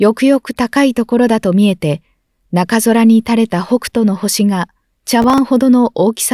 よくよく高いところだと見えて、中空に垂れた北斗の星が茶碗ほどの大きさ